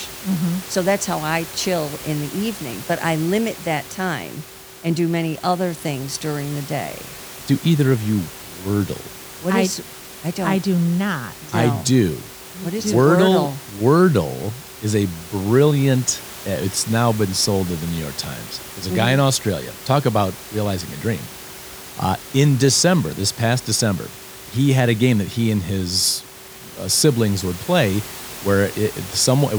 Mm-hmm. So that's how I chill in the evening, but I limit that time and do many other things during the day. Do either of you Wordle? What I, is, I don't. I do not. I do. You what is Wordle? Wordle? Wordle is a brilliant. Eh, it's now been sold to the New York Times. It was a mm guy in mm-hmm. Australia. Talk about realizing a dream. Uh, in December, this past December, he had a game that he and his uh, siblings would play where it, someone